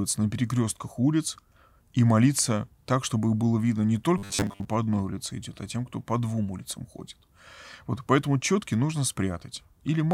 на перекрестках улиц и молиться так, чтобы их было видно не только тем, кто по одной улице идет, а тем, кто по двум улицам ходит. Вот поэтому четки нужно спрятать. Или